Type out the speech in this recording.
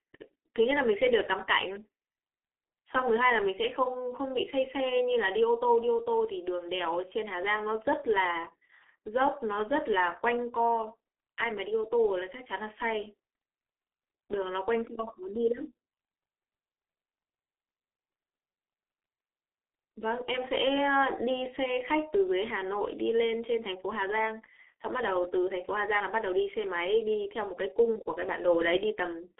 thứ nhất là mình sẽ được ngắm cảnh, xong thứ hai là mình sẽ không không bị say xe như là đi ô tô, đi ô tô thì đường đèo trên Hà Giang nó rất là dốc, nó rất là quanh co. Ai mà đi ô tô là chắc chắn là say, đường nó quanh co khó đi lắm. Vâng, em sẽ ờ, đi xe khách từ dưới Hà Nội đi lên trên thành phố Hà Giang. Xong bắt đầu từ thành phố Hà Giang là bắt đầu đi xe máy đi theo một cái cung của cái bản đồ đấy đi tầm